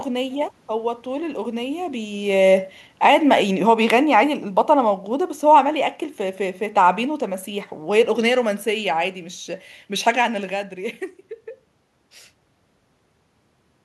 أغنية هو طول الأغنية بي قاعد ما يعني هو بيغني عادي البطلة موجودة بس هو عمال يأكل في في في تعابين وتماسيح وهي الأغنية رومانسية عادي مش مش حاجة عن الغدر يعني